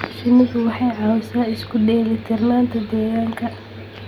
Shinnidu waxay caawisaa isu dheelitirnaanta deegaanka.